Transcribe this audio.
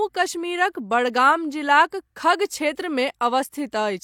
कश्मीरक बडगाम जिलाक खग क्षेत्रमे अवस्थित अछि।